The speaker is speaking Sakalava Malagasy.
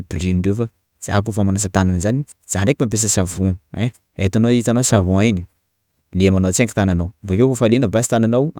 antsimpirihan'ny reo fa; za kôfa manasa tanana zany, za ndreka mampiasa savono, ein; entinao itanao savon iny, lemanao tsenky tananao, bakeo refa lena basy tananao,